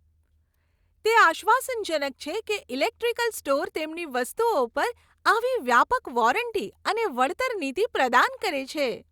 તે આશ્વાસનજનક છે કે ઇલેક્ટ્રિકલ સ્ટોર તેમની વસ્તુઓ પર આવી વ્યાપક વોરંટી અને વળતર નીતિ પ્રદાન કરે છે.